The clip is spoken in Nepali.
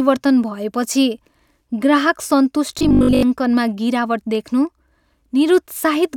परिवर्तन भएपछि ग्राहक सन्तुष्टि मूल्याङ्कनमा गिरावट देख्नु निरुत्साहित